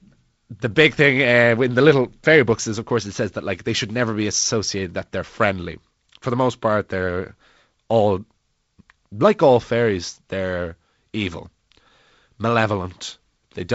the big thing uh, in the little fairy books is, of course, it says that like they should never be associated that they're friendly. For the most part, they're all like all fairies, they're evil malevolent. They